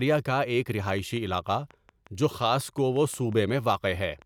کا ایک رہائشی علاقہ جو خاسکوو صوبہ میں واقع ہے.